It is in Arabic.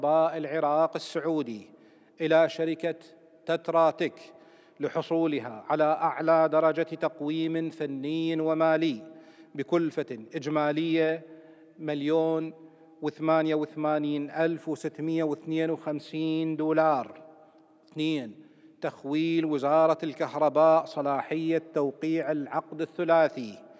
العراق السعودي إلى شركة تتراتك لحصولها على اعلى درجه تقويم فني ومالي بكلفه اجماليه مليون وثمانية وثمانين ألف وستمية واثنين وخمسين دولار اثنين تخويل وزارة الكهرباء صلاحية توقيع العقد الثلاثي